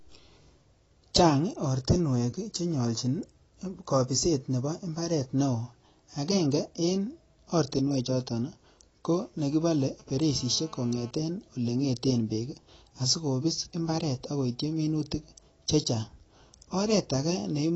Chang ortinwek che nyolchin kobiset nebo mbaret neo agenge en ortinwek choto, ko nekibole bereisishek kong'eten ole ng'eten beek asikobis mbaret ak koityi minutik che chang'. Oret age